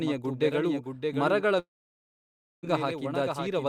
ಮತ್ತು ಬೆರಣಿಯ ಗುಡ್ಡೆಗಳೂ ಮರಗಳ ಒಣಗಹಾಕಿದ್ದ